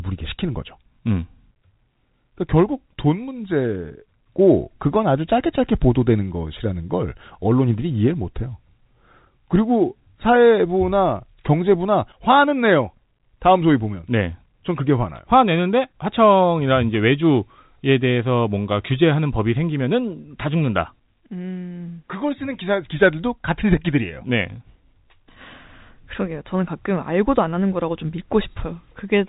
부리게 시키는 거죠. 음. 그러니까 결국 돈 문제고 그건 아주 짧게 짧게 보도되는 것이라는 걸 언론인들이 이해를 못해요. 그리고 사회부나 경제부나 화는 내요. 다음 소위 보면. 네. 전 그게 화나요. 화내는데 하청이나 이제 외주에 대해서 뭔가 규제하는 법이 생기면은 다 죽는다. 음. 그걸 쓰는 기사 기자들도 같은 새끼들이에요. 네. 그러게요. 저는 가끔 알고도 안 하는 거라고 좀 믿고 싶어요. 그게